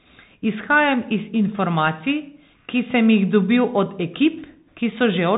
Izhajam iz informacij, ki sem jih dobil od ekip, ki so že